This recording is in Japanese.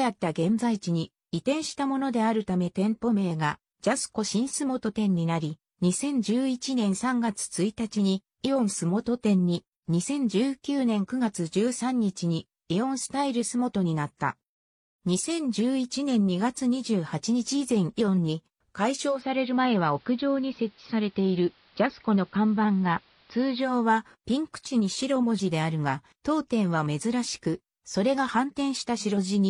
あった現在地に移転したものであるため店舗名がジャスコ新洲本店になり、2011年3月1日にイオンス元店に、2019年9月13日にイオンスタイルス元になった。2011年2月28日以前イオンに解消される前は屋上に設置されているジャスコの看板が通常はピンク地に白文字であるが当店は珍しくそれが反転した白地に